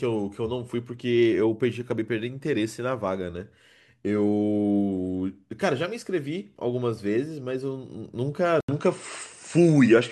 eu, que eu não fui porque eu perdi, acabei perdendo interesse na vaga, né? Eu, cara, já me inscrevi algumas vezes, mas eu n- nunca, nunca fui. Eu acho que